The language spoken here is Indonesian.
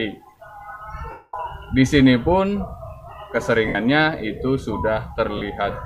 Di sini pun keseringannya itu sudah terlihat